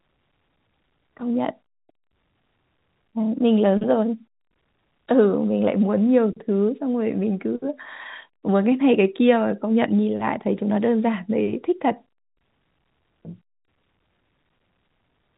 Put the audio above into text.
công nhận Đấy, mình lớn rồi ừ mình lại muốn nhiều thứ xong rồi mình cứ muốn cái này cái kia mà công nhận nhìn lại thấy chúng nó đơn giản đấy thích thật